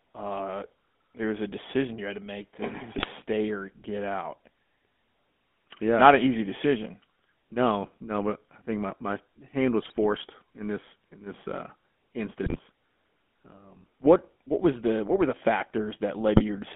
Uh, there was a decision you had to make to, to stay or get out yeah. Not an easy decision. No, no, but I think my, my hand was forced in this in this uh, instance. Um, what what was the what were the factors that led to your